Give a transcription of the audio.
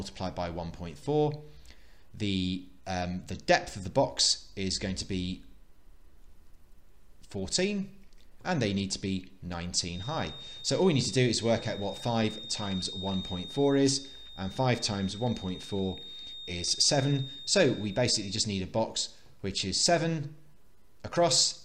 multiplied by 1.4. The, um, the depth of the box is going to be 14 and they need to be 19 high. So all we need to do is work out what 5 times 1.4 is, and 5 times 1.4 is 7. So we basically just need a box which is 7 across,